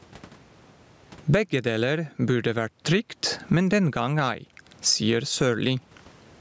Begge deler burde vært trygt , men den gang ei, sier Sørli.